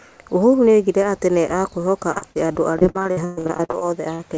Uhuru nĩoigire atĩ nĩ akũĩhoka atĩ andũ arĩa marĩ hau na andũ othe a